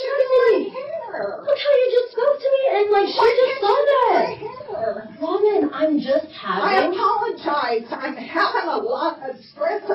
shooting me. Look how you just spoke to me, and, like, she Why just saw that. Robin, I'm just having life. I'm having a lot of stress in